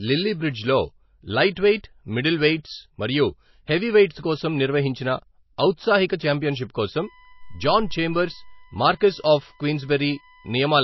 lily బ్రిడ్జ్లో lightweight, middle weights మరియు heavyweights కోసం నిర్వహించిన ఔత్సాహిక ఛాంపియన్షిప్ కోసం, John Chambers, Marquess of Queensberry నియమాలను